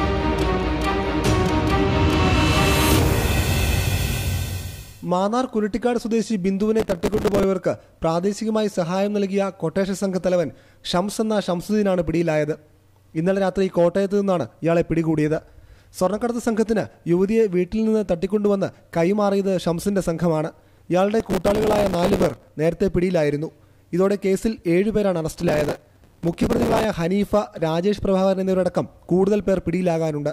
മാന്നാർ കുരുട്ടിക്കാട് സ്വദേശി ബിന്ദുവിനെ തട്ടിക്കൊണ്ടുപോയവർക്ക് പ്രാദേശികമായി സഹായം നൽകിയ കൊട്ടേഷൻ സംഘത്തലവൻ ഷംസ് എന്ന ഷംസുദ്ദീനാണ് പിടിയിലായത് ഇന്നലെ രാത്രി കോട്ടയത്ത് നിന്നാണ് ഇയാളെ പിടികൂടിയത് സ്വർണ്ണക്കടത്ത് സംഘത്തിന് യുവതിയെ വീട്ടിൽ നിന്ന് തട്ടിക്കൊണ്ടുവന്ന് കൈമാറിയത് ഷംസിൻ്റെ സംഘമാണ് ഇയാളുടെ കൂട്ടാളികളായ നാലുപേർ നേരത്തെ പിടിയിലായിരുന്നു ഇതോടെ കേസിൽ ഏഴുപേരാണ് അറസ്റ്റിലായത് മുഖ്യപ്രതികളായ ഹനീഫ രാജേഷ് പ്രഭാകർ എന്നിവരടക്കം കൂടുതൽ പേർ പിടിയിലാകാനുണ്ട്